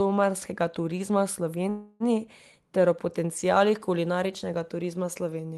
avtodomarskega turizma v Sloveniji ter o potencialih kulinaričnega turizma Slovenije.